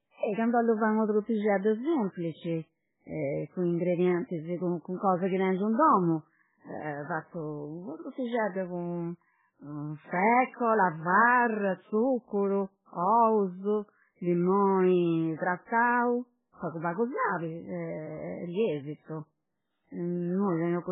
Candu 'ollu fai una trutixedda semplici cun ingredientis cun cosa chi tengiu in domu fatzu una trutixedda cun fecola, farra tzuccuru ous limoni tratau, pagu pagu sali e e lievitu, imui teneus